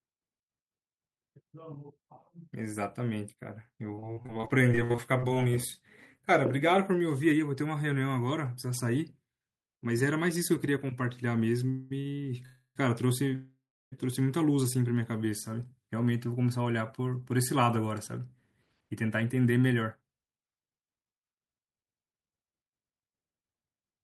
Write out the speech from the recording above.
Exatamente, cara. Eu vou, eu vou aprender, vou ficar bom nisso. Cara, obrigado por me ouvir aí. Eu vou ter uma reunião agora, precisa sair. Mas era mais isso que eu queria compartilhar mesmo e, cara, trouxe, trouxe muita luz assim pra minha cabeça, sabe? Realmente eu vou começar a olhar por, por esse lado agora, sabe? E tentar entender melhor.